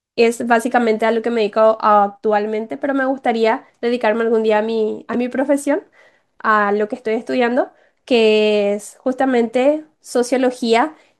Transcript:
es básicamente a lo que me dedico a- actualmente, pero me gustaría dedicarme algún día a mi, a mi profesión, a lo que estoy estudiando, que es justamente sociología,